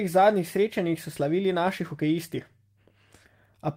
zadnjih srečanjih so slavili naši hokejisti, a